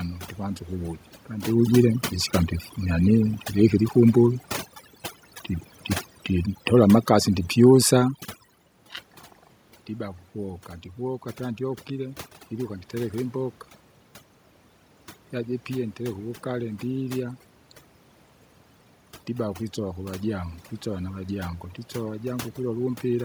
ndikwanza ukuvuja pandivujire ndisika ndifu nyanii ndivikire ikumbulu, ndipu- ndipu- ndintora amakasi ndipyusa, ndiba kukuka ndikuka pandyokire, iluka nditereka imboka, pya jipye ndereka ugali ndilya, ndiba kwisova kuvajangu, kwisova navajangu ndisova vajangu kulwa lumpira,